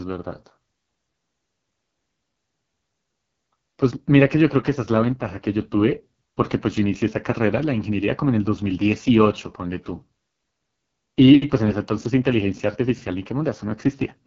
es verdad. Pues mira que yo creo que esa es la ventaja que yo tuve, porque pues yo inicié esa carrera, la ingeniería, como en el 2018, ponle tú. Y pues en ese entonces inteligencia artificial ni qué mundo, eso no existía.